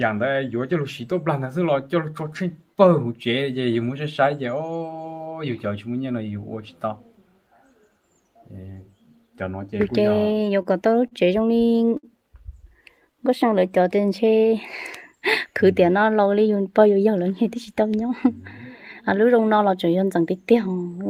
dạng đấy dù cho lu xí tốt lắm là là cho cho trên bờ chơi gì muốn chơi say gì ô có dù chờ chúng mình là dù có tao chơi trong đi chơi cứ ừ. tiền nó lâu đi dùng bao nhiêu giờ lớn như thế chị nhau ừ. à lúc rong nó là chỉ dùng chẳng tí tiền lúc